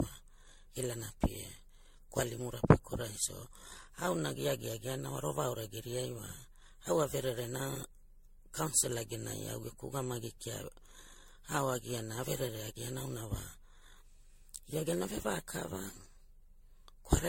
ilana pie iawalimura pakurai ia au giagia a giana councillor genai augeku ugamai kia ao agiana a verere agiana auna wa ia gera verakala kwarea